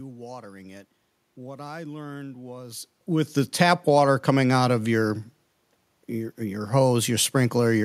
watering it. What I learned was with the tap water coming out of your your, your hose, your sprinkler, your